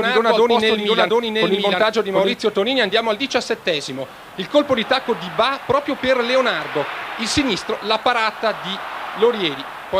Leonardo al posto di Donadoni nel Milan. Con il montaggio di Maurizio Tonini andiamo al diciassettesimo. Il colpo di tacco di Ba proprio per Leonardo. Il sinistro, la parata di Lorieri. Poi